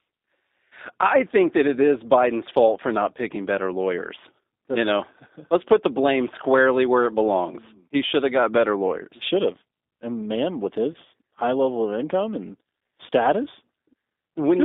I think that it is Biden's fault for not picking better lawyers. That's you know, let's put the blame squarely where it belongs. He should have got better lawyers. Should have. And man, with his high level of income and status, when